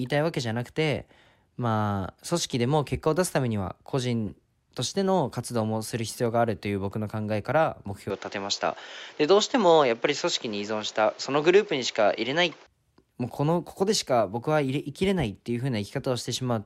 いたいわけじゃなくて、まあ、組織でも結果を出すためには、個人としての活動もする必要があるという僕の考えから目標を立てました。で、どうしてもやっぱり組織に依存した、そのグループにしか入れないもうこの、ここでしか僕は生きれないっていうふうな生き方をしてしまう